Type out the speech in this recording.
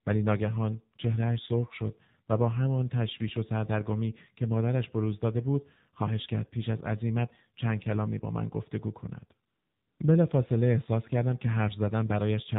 ولی ناگهان چهرهش سرخ شد و با همان تشویش و سردرگمی که مادرش بروز داده بود خواهش کرد پیش از عزیمت چند کلامی با من گفتگو کند فاصله احساس کردم که حرف زدن برایش